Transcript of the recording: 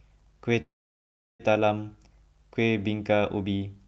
Kueh Talam Kuih Bingka Ubi